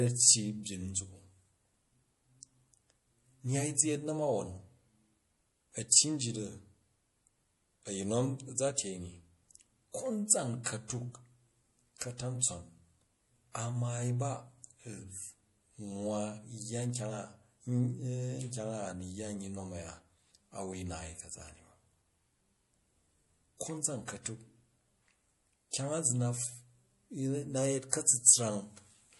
a̱tyyi nbyin nzuk u̱, nyyai zu yet na̱ma̱won a̱ttyyi njit u̱ a̱yin na a̱ za tyei ni konzan ka̱tuk, ka̱ta̱antson a̱ maai ba un wwa yya, nkyang nkyang a nu̱ yya ni u̱ nom a̱ya a wui naai ka̱za ni, konzan ka̱tuk kyang a na̱ yet ka̱tsutsrang.